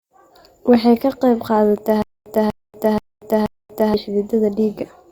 Waxay ka qaybqaadataa xididdada dhiigga.